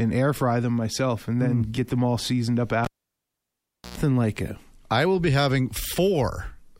and air fry them myself, and then mm. get them all seasoned up after. Nothing like it. I will be having four